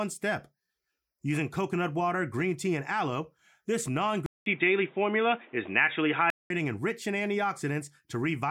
step. Using coconut water, green tea, and aloe, this non greasy daily formula is naturally hydrating and rich in antioxidants to